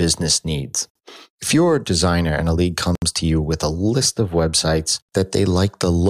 business needs. If you're a designer and a lead comes to you with a list of websites that they like the look